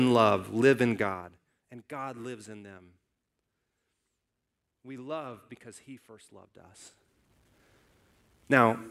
love live in God, and God lives in them. We love because He first loved us. Now,